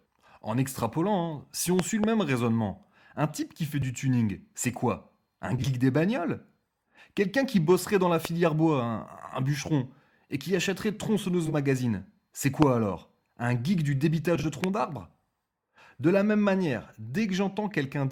En extrapolant, hein, si on suit le même raisonnement, un type qui fait du tuning, c'est quoi Un geek des bagnoles Quelqu'un qui bosserait dans la filière bois, un, bûcheron, et qui achèterait Tronçonneuse Magazine, c'est quoi alors Un geek du débitage de troncs d'arbres De la même manière, dès que j'entends quelqu'un